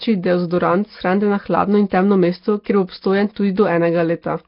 dezodorant shranite na hladno in temno mesto, kjer bo obstojen tudi do enega leta.